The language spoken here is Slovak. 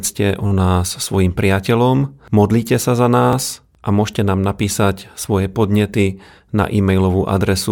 povedzte o nás svojim priateľom, modlite sa za nás a môžete nám napísať svoje podnety na e-mailovú adresu